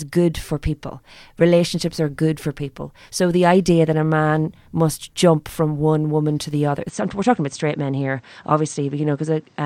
good for people. Relationships are good for people. So the idea that a man must jump from one woman to the other. we're talking about straight men here, obviously, but you know, because I,